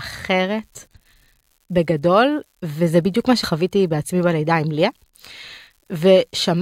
אחרת בגדול, וזה בדיוק מה שחוויתי בעצמי בלידה עם ליה. ושמעתי